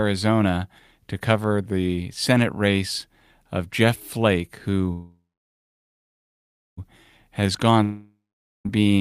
Arizona to cover the Senate race of Jeff Flake, who has gone being